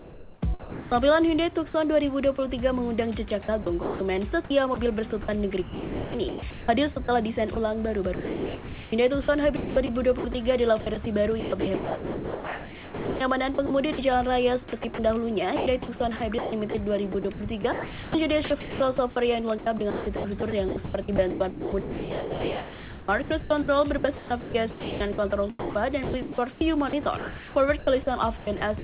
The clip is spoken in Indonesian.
Tampilan Hyundai Tucson 2023 mengundang jejak kagum konsumen setia mobil bersultan negeri gingseng ini, hadir setelah desain ulang baru-baru ini. Hyundai Tucson Hybrid 2023 adalah versi baru yang lebih hemat bahan bakar. Untuk kenyamanan pengemudi di jalan raya seperti pendahulunya, Hyundai Tucson Hybrid Limited 2023 menjadi SUV crossover yang lengkap dengan fitur-fitur yang seperti bantuan pengemudi di jalan raya, smart cruise control berbasis navigasi dengan kontrol kurva dan blind sport view monitor, forward collision avoidance assist